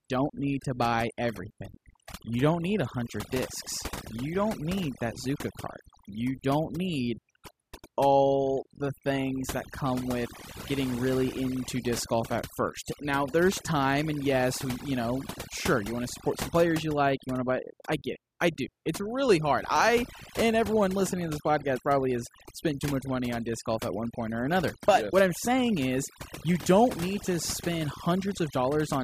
don't need to buy everything. You don't need 100 discs. You don't need that Zuca cart. You don't need all the things that come with getting really into disc golf at first. Now, there's time, and yes, we, you know, sure you want to support some players you like you want to buy i get it i do it's really hard i and everyone listening to this podcast probably has spent too much money on disc golf at one point or another but yes. what i'm saying is you don't need to spend hundreds of dollars on